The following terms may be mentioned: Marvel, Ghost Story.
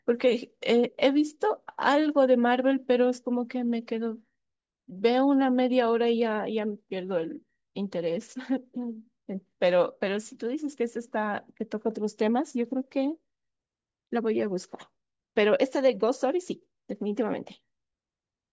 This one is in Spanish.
Porque eh, he visto algo de Marvel, pero es como que me quedo Veo una media hora y ya, ya me pierdo el interés. Pero, pero si tú dices que esta está, que toca otros temas, yo creo que la voy a buscar. Pero esta de Ghost Story, sí, definitivamente.